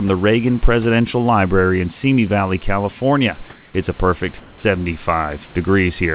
the Reagan Presidential Library in Simi Valley, California. It's a perfect 75 degrees here.